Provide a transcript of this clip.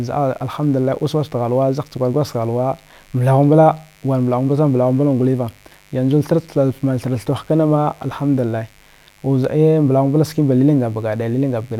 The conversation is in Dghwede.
zida allahamidallah liss gwazgefte helwa a a mblahu mbal gwal mbalhu mbal a mbalhumbalva a mka mna thra thuwe va allahimidillah uza mbalhumbal ski diya gaba ka daya aya